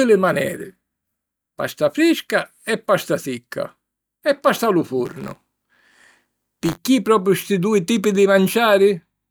li maneri; pasta frisca e pasta sicca; e pasta a lu furnu. Picchì propiu sti dui tipi di manciari?